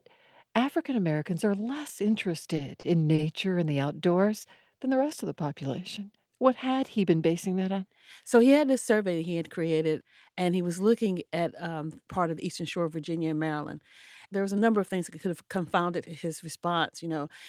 African Americans are less interested in nature and the outdoors than the rest of the population. What had he been basing that on? So he had this survey he had created, and he was looking at um, part of the Eastern Shore of Virginia and Maryland. There was a number of things that could have confounded his response. You know,